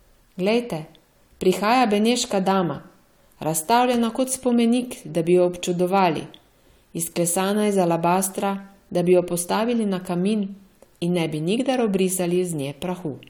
Glejte, prihaja beneška dama, razstavljena kot spomenik, da bi jo občudovali, izklesana iz alabastra, da bi jo postavili na kamin in ne bi nikdar obrisali z nje prahu.